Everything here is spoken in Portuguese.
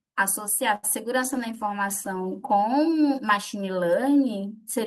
associar segurança da informação com machine learning seria